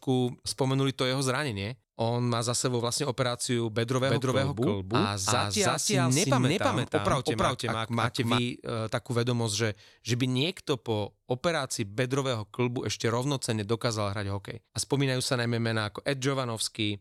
trošku spomenuli to jeho zranenie. On má za sebou vlastne operáciu bedrového klbu a zatiaľ si nepamätám, opravte ma, ak, ak máte vy e, takú vedomosť, že, že by niekto po operácii bedrového klbu ešte rovnocene dokázal hrať hokej. A spomínajú sa najmä mená ako Ed Jovanovský,